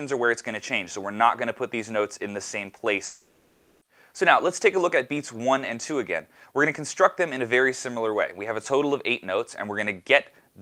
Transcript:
are where it's going to change, so we're not going to put these notes in the same place So now, let's take a look at beats 1 and 2 again. We're going to construct them in a very similar way. We have a total of 8 notes, and we're going to get